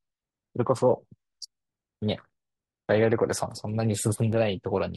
それこそ、ね、海外旅行でそそんなに進んでないところに